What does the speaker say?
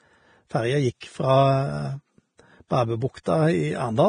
Ferja gikk fra Barbubukta i Arendal, over til Pusnes.